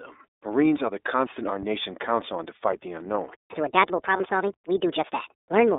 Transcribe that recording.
them. Marines are the constant our nation counts on to fight the unknown. And through adaptable problem solving, we do just that. Learn